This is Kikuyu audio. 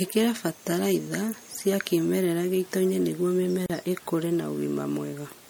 Ĩkĩra bataritha cia kĩmerera gĩitoini niguo mĩmera ĩkũre na ũgima mwega